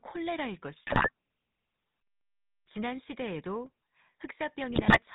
콜레라일 것이다. 지난 시대에도 흑사병이나